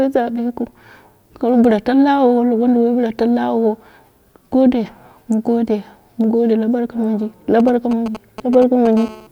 wai jabe yikiu kara bila tunla awumu, wundiwoi bila tar la awo, mu gode, mu gode mu gode la barka monji, la barka mamai, la barka mamai,